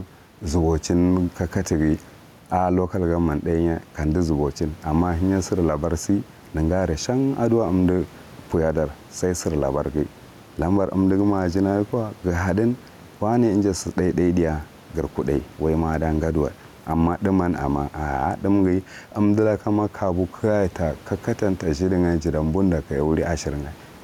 zubachin kakati ghi a, local government thaay karndu zubochin, amma ahenya sir labaar siy nega are shan aduwa urndu puyyadar sai sir labarghi lambar umdughi ma aji adi ko gthahadin wane ija sit hay thay ɗiya gir kuɗɗai waima a dagadiwa, amma thumman umma a a thumghi umdura kama kayata kama kabu kakata ta zhiɗɗi a jata buɗɗa kaja wul ashirga